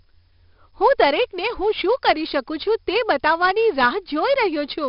હું દરેકને હું શું કરી શકું છું તે બતાવવાની રાહ જોઈ રહ્યો છું.